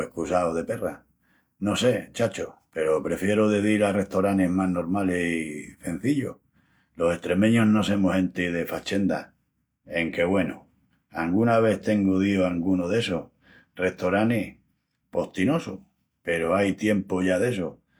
escusau de perras. No sé, chacho, peru prefieru de dil a restoranis más normalis i cenzillus. Los estremeñus no semus genti de fachenda enque, güenu, anguna ves tengu díu a angunu d'essus restoranis postinosus. Peru ai tiempu ya d'essu.